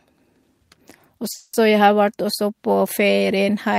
Og så jeg har vært også på ferien her